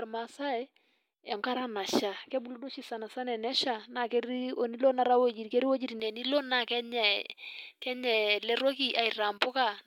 oormaasae enkata nasha. kebulu duo oshi sanasana tenesha na telo ketii wuejitin naa tenilo naa kenyae kenyae ele toki aitaa mpuka